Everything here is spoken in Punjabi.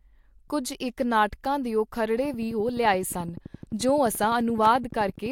ਕੁੱਝ ਇਕ ਨਾਟਕਾਂ ਦਿਓ ਖਰੜੇ ਵੀ ਉਹ ਲਿਆਏ ਸਨ, ਜੋ ਅਸਾਂ ਅਨੁਵਾਦ ਕਰਕੇ